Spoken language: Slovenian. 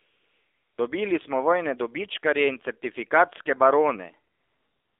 Dobili smo vojne dobičkarje in certifikatske barone.